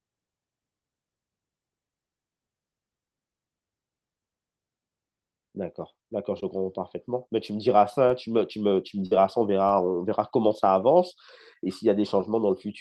D'accord, d'accord, je comprends parfaitement. Mais tu me diras ça, tu me, tu me, tu me diras ça, on verra, on verra comment ça avance et s'il y a des changements dans le futur,